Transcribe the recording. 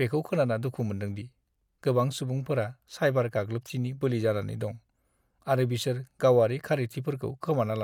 बेखौ खोनाना दुखु मोन्दों दि - गोबां सुबुंफोरा साइबार-गाग्लोबथिनि बोलि जानानै दं आरो बिसोर गावारि खारिथिफोरखौ खोमाना